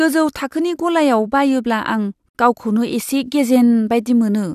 गोजौ थाखोनि गलायाव बायोब्ला आं गावखौनो एसे गेजेन बायदि मोनो।